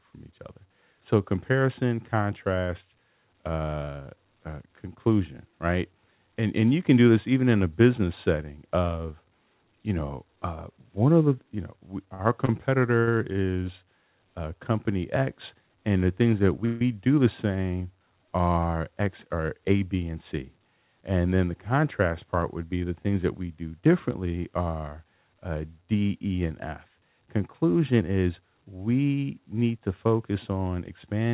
from each other. So comparison, contrast, uh, uh, conclusion, right? And and you can do this even in a business setting of, you know, uh, one of the you know we, our competitor is uh, company X and the things that we do the same are X or A, B, and C. And then the contrast part would be the things that we do differently are uh, D, E, and F. Conclusion is we need to focus on expanding